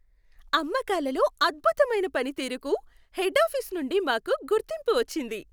అమ్మకాలలో అద్భుతమైన పనితీరుకు head office నుండి మాకు గుర్తింపు వచ్చింది.